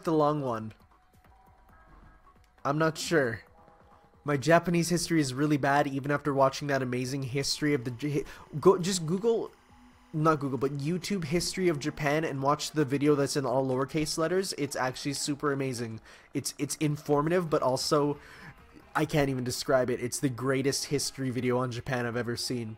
the long one. I'm not sure. My Japanese history is really bad even after watching that amazing history of the... Go, just Google not Google, but YouTube history of Japan and watch the video that's in all lowercase letters. It's actually super amazing. It's it's informative, but also I can't even describe it. It's the greatest history video on Japan I've ever seen.